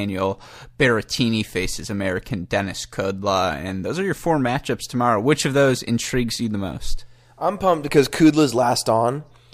Daniel. Berrettini faces American Denis Kudla. And those are your four matchups tomorrow. Which of those intrigues you the most? I'm pumped because Kudla's last on.